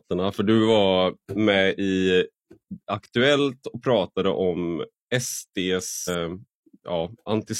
För du var med i Aktuellt och pratade om SDs eh, ja,